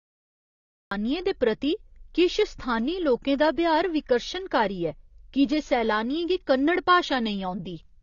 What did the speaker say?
सैलानियें दे प्रति किश स्थानी लोकें दा ब्यहार विकर्शनकारी ऐ की जे सैलानियें गी कन्नड़ भाशा नेईं औंदी।